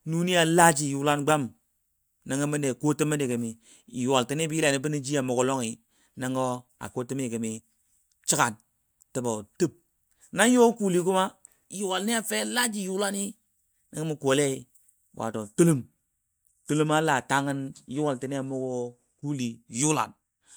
nuni a laji yulan gwami seganjabo təb nan yɔ kʊli kʊma juwa laji yulani tʊlʊm, tʊlʊ ma la tamgən yuwalɔ gwam